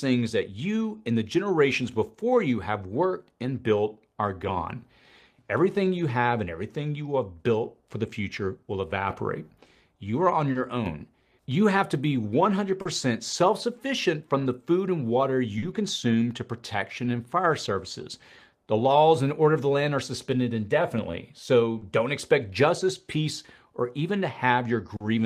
things that you and the generations before you have worked and built are gone. Everything you have and everything you have built for the future will evaporate. You are on your own. You have to be 100% self-sufficient from the food and water you consume to protection and fire services. The laws and order of the land are suspended indefinitely, so don't expect justice, peace, or even to have your grievances